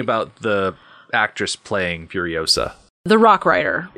about the actress playing Furiosa? The Rock Rider.